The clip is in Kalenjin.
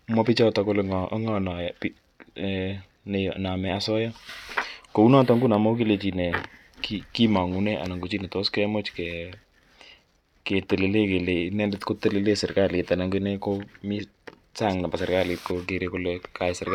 pichotok kole ka ng'o ak ng'o ne ame asoya. Kou notok nguno ko makoi kile chi ne kimang'une anan ko chi ne tos ki much ketele kele inendet ko telele serkalit anan inendet ko mi sang' nepo serkalit kokere kole kayai